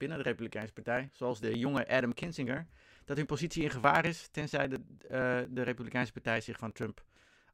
binnen de Republikeinse Partij, zoals de jonge Adam Kinzinger, dat hun positie in gevaar is, tenzij de, uh, de Republikeinse Partij zich van Trump